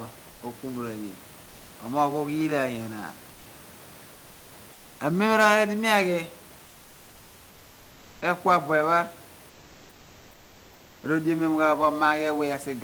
okumoroye oomoogh oghiilaany enaan. Amem iroli di mi aghi eku abuen pho ro maaghi ghaa bo wẹ odiemiom